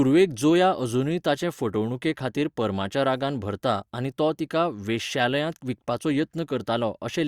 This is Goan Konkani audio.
सुरवेक ज़ोया अजूनय ताचे फटवणुके खातीर पर्माच्या रागान भरता आनी तो तिका वेश्यालयांत विकपाचो यत्न करतालो अशें